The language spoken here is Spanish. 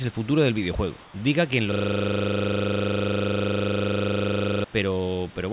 es el futuro del videojuego. Diga quien lo pero, pero